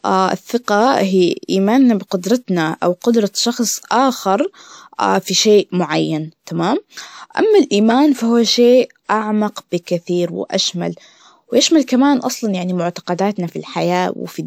الثقة هي إيماننا بقدرتنا, أو قدرة شخص آخر, في شئ معين, تمام؟ أما الإيمان فهو شئ أعمق بكثير وأشمل, ويشمل كمان أصلاً معتقداتنا في الحياة, وفي